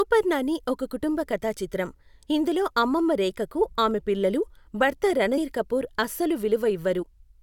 Super Nani ఒక కుటుంబ కథా చిత్రం, ఇందులో అమ్మమ్మ రేఖకు ఆమె పిల్లలు, భర్త రణధీర్ కపూర్ అస్సలు విలువ ఇవ్వరు.